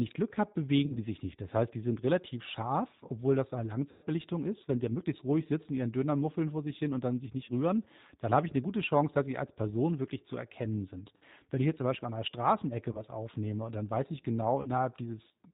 ich Glück habe, bewegen die sich nicht. Das heißt, die sind relativ scharf, obwohl das eine Langzeitbelichtung ist. Wenn die möglichst ruhig sitzen, ihren Döner muffeln vor sich hin und dann sich nicht rühren, dann habe ich eine gute Chance, dass sie als Person wirklich zu erkennen sind. Wenn ich jetzt zum Beispiel an einer Straßenecke was aufnehme, dann weiß ich genau innerhalb dieses